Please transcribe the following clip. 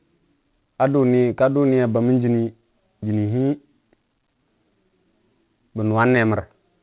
kadu m a bamən jənni bə nəngnga nemər,